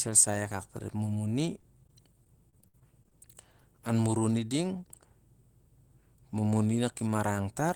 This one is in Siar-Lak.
el saai akak far ep mamuni, an murun i ding. Ep mamuni, na ki marang tar,